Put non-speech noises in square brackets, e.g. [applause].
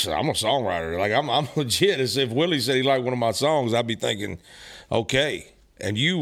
I'm a songwriter. Like I'm, I'm [laughs] legit. As if Willie said he liked one of my songs, I'd be thinking, okay. And you